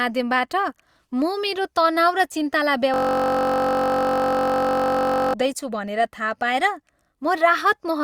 माध्यमबाट, म मेरो तनाउ र चिन्ताला सिक्दैछु भनेर थाहा पाएर म राहत